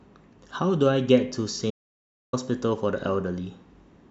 How Do I get to Saint Hospital For The Elderly